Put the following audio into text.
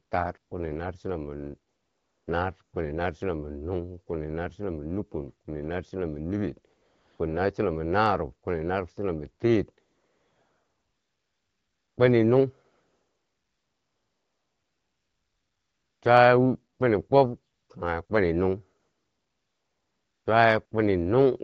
taar, kwini naar chulombo naar, kwini naar chulombo nuung, kwini naar chulombo nukkun, kwini naar chulombo niber, kwini naar chulombo narob, kwini naar chulombo teer, kwini nuung, chwaye kwini kwob kanghe kwini